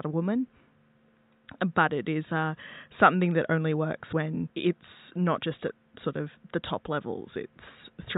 a woman but it is uh, something that only works when it's not just at sort of the top levels, it's